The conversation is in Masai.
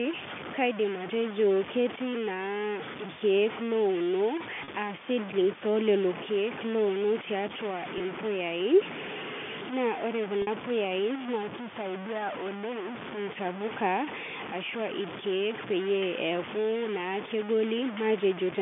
kaidik atejo ketii naa irkiek louno a seedlings ololokiek louno tiatua mpuyai, ore kuna puyai na kisaidia oleng ntapuka ashu a irkiek metaa kegoli